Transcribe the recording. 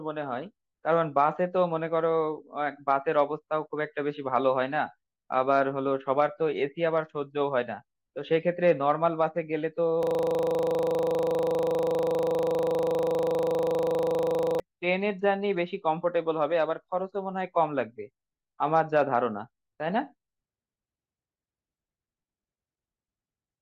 মনে হয় কারণ বাসে তো মনে করো আহ, বাসের অবস্থাও খুব একটা বেশি ভালো হয় না আবার হলো সবার তো এসি আবার সহ্যও হয় না তো সেক্ষেত্রে নর্মাল বাসে গেলে তো ট্রেনের জার্নি বেশি কমফোর্টেবল হবে আবার খরচও মনে হয় কম লাগবে আমার যা ধারণা তাই না